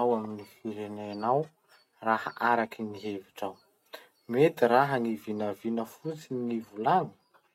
ao amin'ny firenao raha araky gny hevitrao? Mety raha gny vinavina fotsiny gny volagny.